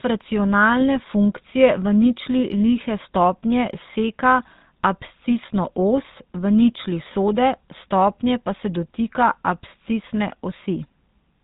racionalne funkcije v ničli lihe stopnje seka abscisno os, v ničli sode stopnje pa se dotika abscisne osi.